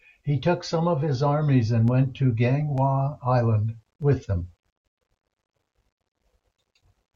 He took some of his armies and went to Ganghwa island with them.